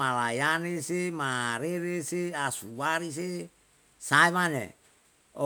malayane se, marere se, asuwari se, sae mane.